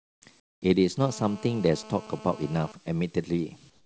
it is not something that's talked about enough admittedly